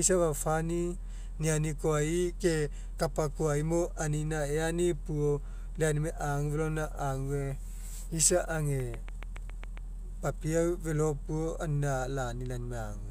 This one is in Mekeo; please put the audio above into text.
safa funny ninniani koai ke kapa koama anina eani puo lai aunimai agu felo alogaina ague. Isa age papiau felo puo anina lani lau aunimai ague.